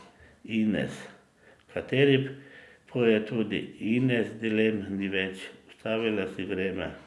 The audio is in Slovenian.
Ines, v kateri poje tudi: 'Ines dilem ni več, ustavila si vreme ...